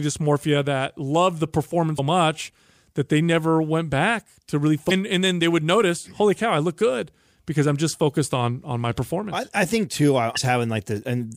dysmorphia that loved the performance much that they never went back to really focus and and then they would notice holy cow i look good because I'm just focused on on my performance. I, I think too. I, having like the and